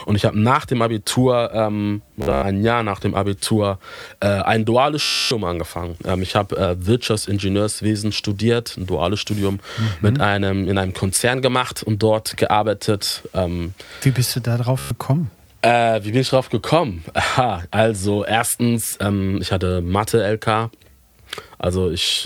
und ich habe nach dem Abitur ähm, oder ein Jahr nach dem Abitur äh, ein duales Studium angefangen. Ähm, ich habe äh, Wirtschaftsingenieurswesen studiert, ein duales Studium mhm. mit einem in einem Konzern gemacht und dort gearbeitet. Ähm. wie bist du da drauf gekommen? Äh, wie bin ich drauf gekommen? Aha, also erstens, ähm, ich hatte Mathe-LK also ich,